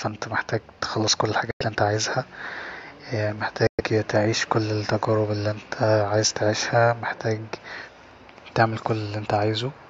انت محتاج تخلص كل الحاجات اللي انت عايزها محتاج تعيش كل التجارب اللي انت عايزها محتاج تعمل كل اللي انت عايزه